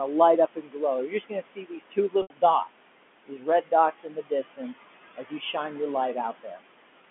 to light up and glow. You're just going to see these two little dots, these red dots in the distance as you shine your light out there.